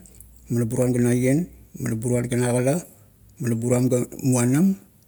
manaburuan ga naien, manaburuan ga nagala, manaburuan ga muanam,